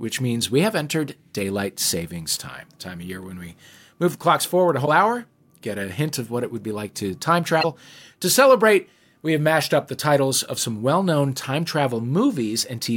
which means we have entered daylight savings time, the time of year when we move the clocks forward a hour, get a hint of what it would be like to time travel. To celebrate, we have mashed up the titles of some well known time travel movies and